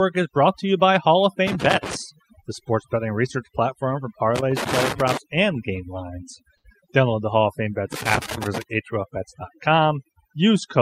is brought to you by Hall of Fame Bets, the sports betting research platform for parlays, player props, and game lines. Download the Hall of Fame Bets app or visit hofbets.com. Use code